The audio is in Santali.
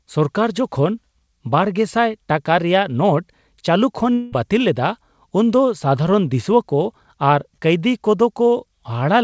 ᱥᱚᱨᱠᱟᱨ ᱡᱚᱠᱷᱚᱱ ᱒᱐᱐᱐ ᱴᱟᱠᱟ ᱨᱮᱭᱟᱜ ᱱᱳᱴ ᱪᱟᱹᱞᱩ ᱠᱷᱚᱱ ᱵᱟᱹᱛᱤᱞ ᱞᱮᱫᱟ ᱩᱱᱫᱚ ᱥᱟᱫᱷᱟᱨᱚᱱ ᱫᱤᱥᱩᱣᱟᱹ ᱠᱚ ᱟᱨ ᱠᱟᱹᱭᱫᱤ ᱠᱚ ᱫᱚ ᱠᱚ ᱦᱟᱦᱟᱲᱟ